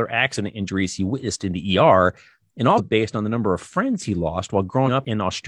accident injuries he witnessed in the ER, and also based on the number of friends he lost while growing up in Australia's